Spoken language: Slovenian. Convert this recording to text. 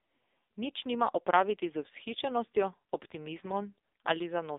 Nič nima opraviti z vzhičenostjo, optimizmom ali